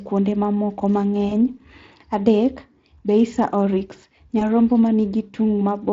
ekuonde mamoko mang'eny. Adek, beisa oriks nyarombo manigitung mabor